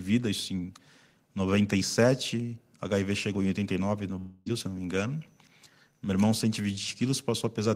vida, isso em 97, HIV chegou em 89 no se eu não me engano. Meu irmão, 120 quilos, passou a pesar